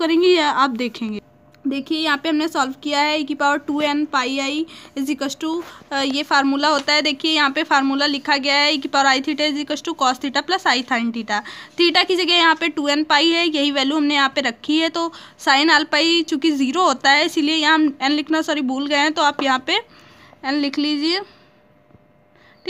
करेंगे ये आप देखेंगे देखिए यहाँ पे हमने सॉल्व किया है ई e की power two N pi I is equals to ये फार्मूला होता है देखिए यहाँ पे फार्मूला लिखा गया है ई e की power I theta is equals to cos theta plus I sine theta theta की जगह यहाँ पे टू एन पाई है यही वैल्यू हमने यहाँ पे रखी है तो साइन आल पाई चूँकि ज़ीरो होता है इसीलिए यहाँ हम एन लिखना सॉरी भूल गए हैं तो आप यहाँ पर एन लिख लीजिए